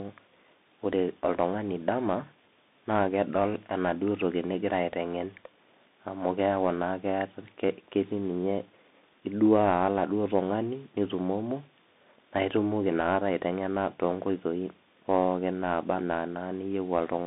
ore oltungani dama naa kedol enaduo toki ningira aitengen amu keaku ninye ketii, iduaa oladuoo tungani , nitumomo naa itumoki inakata aitengena toonkoitoi pookin naba anaa iniyieu oltungani